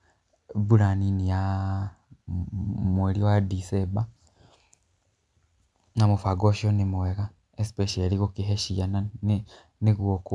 mbura nini ya mweri wa December. Na mũbango ũcio nĩ mwega especially gũkĩhe ciana nĩguo